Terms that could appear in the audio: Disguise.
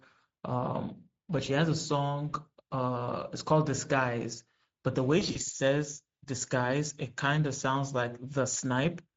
um, but she has a song. Uh, it's called Disguise. But the way she says disguise, it kind of sounds like the snipe.